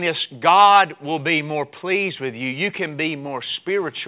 this God will be more pleased with you. You can be more spiritual